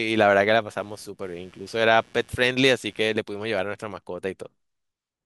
y la verdad que la pasamos súper bien, incluso era pet friendly, así que le pudimos llevar a nuestra mascota y todo.